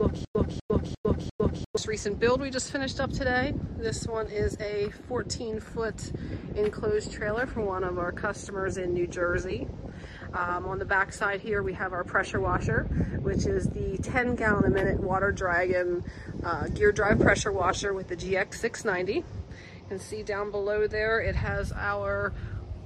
look most recent build we just finished up today. This one is a 14 foot enclosed trailer for one of our customers in New Jersey. Um, on the back side here, we have our pressure washer, which is the 10 gallon a minute Water Dragon uh, gear drive pressure washer with the GX690. You can see down below there, it has our